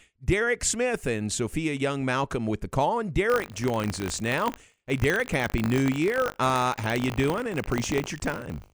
Derek Smith and Sophia Young Malcolm with the call, and Derek joins us now. Hey, Derek, happy New Year! Uh, how you doing? And appreciate your time.